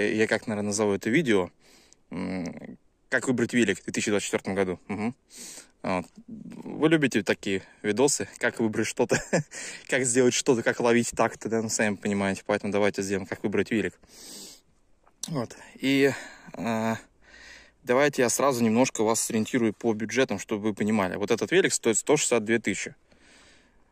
я как, наверное, назову это видео, как выбрать велик в 2024 году. Угу. Вот. Вы любите такие видосы, как выбрать что-то, как сделать что-то, как ловить так-то, да, ну, сами понимаете. Поэтому давайте сделаем, как выбрать велик. Вот. И э, давайте я сразу немножко вас сориентирую по бюджетам, чтобы вы понимали. Вот этот велик стоит 162 тысячи.